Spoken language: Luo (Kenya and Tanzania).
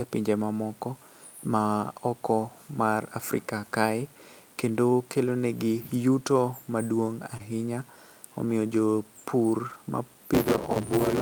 e pinje mamoko maoko mar Afrika kae kendo kelonegi yuto maduong' ahinya .Omiyo jopur mapidho obuolo